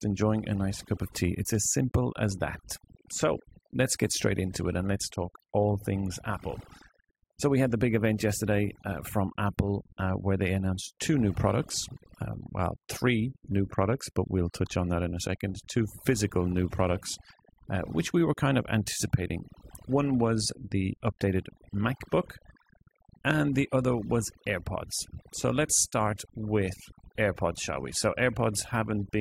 enjoying a nice cup of tea. It's as simple as that. So let's get straight into it and let's talk all things Apple. So we had the big event yesterday uh, from Apple uh, where they announced two new products. Um, well, three new products, but we'll touch on that in a second. Two physical new products, uh, which we were kind of anticipating. One was the updated MacBook, and the other was AirPods. So let's start with AirPods, shall we? So AirPods haven't